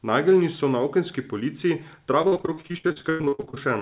Nageljni so na okenski polici, trava okrog hiše skrbno pokošena.